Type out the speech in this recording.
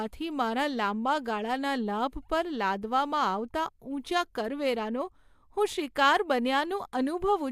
મારા લાંબા ગાળાના લાભ પર લાદવામાં આવતા ઊંચા કરવેરાનો હું શિકાર બન્યનું અનુભવું